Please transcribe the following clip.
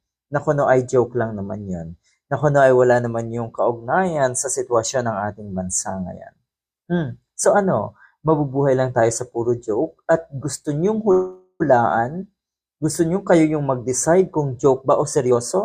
na kuno ay joke lang naman yun, na kuno ay wala naman yung kaugnayan sa sitwasyon ng ating bansa ngayon. Hmm. So ano, mabubuhay lang tayo sa puro joke at gusto nyong hulaan, gusto nyong kayo yung mag-decide kung joke ba o seryoso,